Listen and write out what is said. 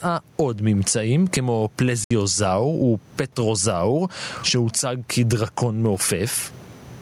עוד ממצאים, כמו פלזיוזאור ופטרוזאור, שהוצג כדרקון מעופף.